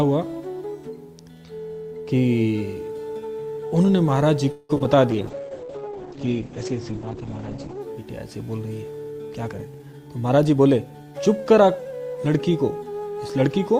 हुआ कि उन्होंने महाराज जी को बता दिया कि ऐसी ऐसी बात है महाराज जी बेटी ऐसे बोल रही है क्या करें तो महाराज जी बोले चुप करा लड़की को इस लड़की को